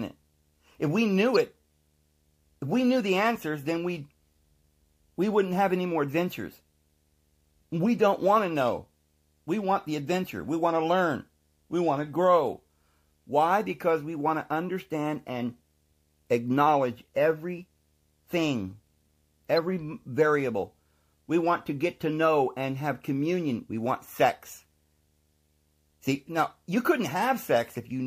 If we knew it, if we knew the answers, then we, we wouldn't have any more adventures. We don't want to know. We want the adventure. We want to learn. We want to grow. Why? Because we want to understand and acknowledge every thing, every variable we want to get to know and have communion. We want sex. See, now you couldn't have sex if you